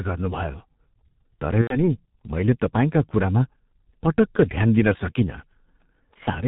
गर्नुभयो, तरै मैले तपाईँका कुरामा पटक्क ध्यान दिन सकिनँ। साह्रै